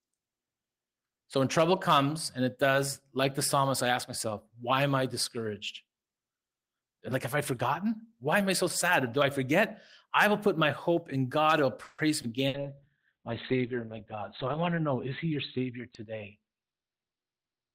So when trouble comes, and it does, like the psalmist, I ask myself, why am I discouraged? Like, have I forgotten? Why am I so sad? Do I forget? I will put my hope in God. I'll praise Him again, my Savior and my God. So I want to know is He your Savior today?